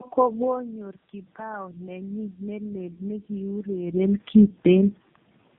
kokoyor kibao nenyin ne lee nekikuren kiten